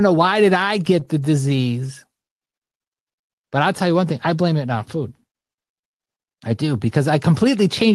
know. Why did I get the disease? But I'll tell you one thing I blame it on food. I do because I completely changed